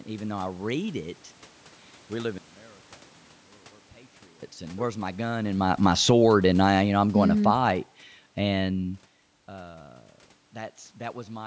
even though I read it, we live in America and we're, we're patriots and where's my gun and my my sword and I you know I'm going mm-hmm. to fight and uh, that's that was my